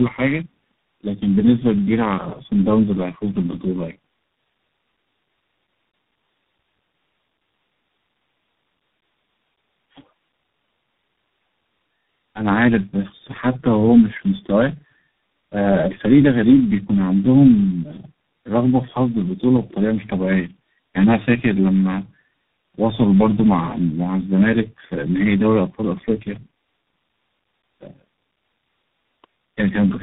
حاجه لكن بنسبة كبيرة صن داونز اللي هيفوز بالبطولة يعني أنا عارف بس حتى وهو مش مستواه آه، الفريق ده غريب بيكون عندهم آه، رغبة في حظ البطولة بطريقة مش طبيعية يعني أنا فاكر لما وصل برضو مع مع الزمالك في نهائي دوري أبطال أفريقيا كان كان